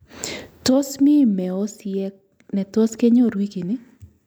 Tos mi meosyek ne tos kenyor wikini?